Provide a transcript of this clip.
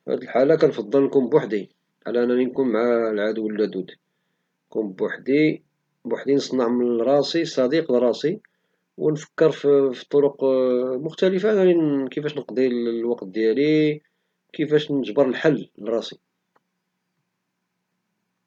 في هد الحالة كنفضل نكون بحدي على أنني نكون مع العدو اللذوذ، بوحدي ونصنع من راسي صديق لراسي ونفكر في طرق مختلفة أنني كيفاش نقضي الوقت ديالي كيفاش نجبر الحل لراسي